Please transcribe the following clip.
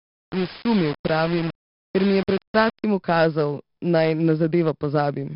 Je sumil, pravim, ker mi je pred kratkim ukazal, naj na zadevo pozabim.